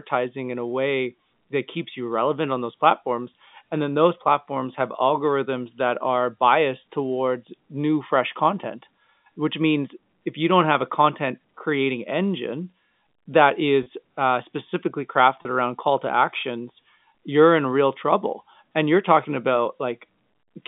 advertising in a way that keeps you relevant on those platforms. And then those platforms have algorithms that are biased towards new, fresh content, which means if you don't have a content creating engine that is uh, specifically crafted around call to actions, you're in real trouble. And you're talking about like,